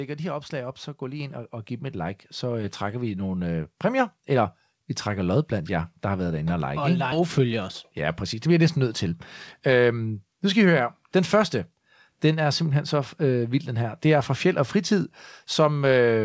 lægger de her opslag op, så gå lige ind og, og giv dem et like, så øh, trækker vi nogle øh, præmier, eller vi trækker lod blandt jer, der har været derinde og like. Og ikke? og følge os. Ja, præcis. Det bliver jeg næsten nødt til. Øhm, nu skal I høre Den første, den er simpelthen så øh, vild, den her. Det er fra Fjeld og Fritid, som øh,